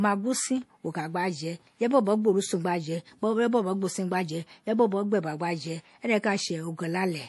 ma gun usin, wo ka gba a je, ireya bọbọ gba orusin gba jẹ ireye bọbọ gba usin gba je, ireye bọbọ gba eba gba jẹ ẹrẹn ka tse ogolo alẹ